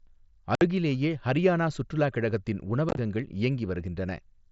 அருகிலேயே ஹரியானா சுற்றுலா கழகத்தின் உணவகங்கள் இயங்கி வருகின்றன.